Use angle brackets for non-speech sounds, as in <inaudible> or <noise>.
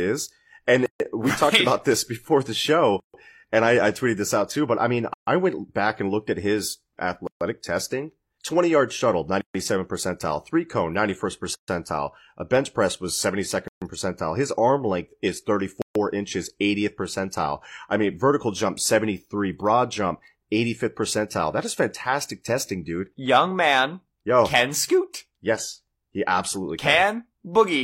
is. And we <laughs> right. talked about this before the show, and I, I tweeted this out too. But I mean, I went back and looked at his athletic testing. 20 yard shuttle, 97 percentile. Three cone, 91st percentile. A bench press was 72nd percentile. His arm length is 34 inches, 80th percentile. I mean, vertical jump, 73. Broad jump, 85th percentile. That is fantastic testing, dude. Young man. Yo. Can scoot. Yes, he absolutely can. Can boogie.